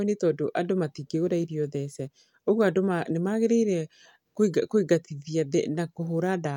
nĩ tondũ andũ matingĩgũra irio thece. Ũguo andũ nĩ magĩrĩire kũingatithia na kũhũra